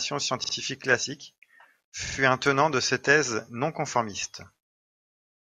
scientifique classique, fut un tenant de ses thèses non-conformistes.